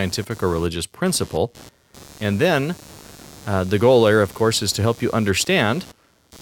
scientific or religious principle. And then, uh, the goal there, of course, is to help you understand